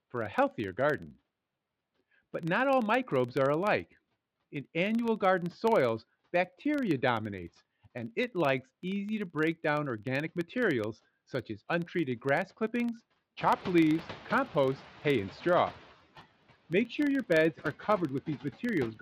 for a healthier garden. But not all microbes are alike. In annual garden soils, bacteria dominates, and it likes easy to break down organic materials such as untreated grass clippings, chopped leaves, compost, hay, and straw. Make sure your beds are covered with these materials